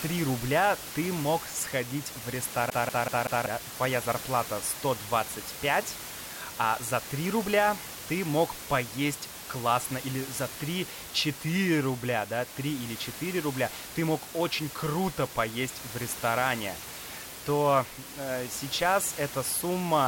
3 рубля ты мог сходить в ресторан, да? Твоя зарплата 125, а за 3 рубля ты мог поесть классно, или за 3-4 рубля, да, 3 или 4 рубля, ты мог очень круто поесть в ресторане то э, сейчас эта сумма,